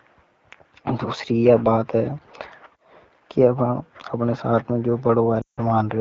और दूसरी यह बात है कि अब अपने साथ में जो पड़ोबारी समान रह